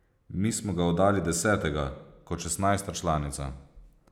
Mi smo ga oddali desetega kot šestnajsta članica.